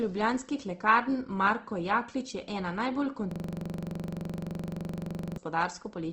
ljubljanskih lekarn Marko Jaklič je ena najbolj gospodarsko